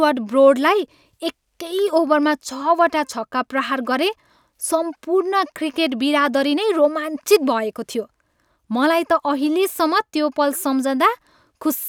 ब्रोडलाई एकै ओभरमा छवटा छक्का प्रहार गरे, सम्पूर्ण क्रिकेट बिरादरी नै रोमाञ्चित भएको थियो। मलाई त अहिलेम्म त्यो पल सम्झँदा